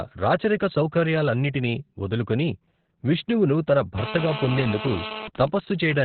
రాచరిక సౌకర్యాలన్నింటినీ వదులుకుని, విష్ణువును తన భర్తగా పొందేందుకు తపస్సు చేయడానికి